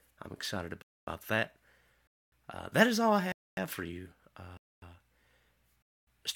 I'm excited about that. Uh, that is all I have for you.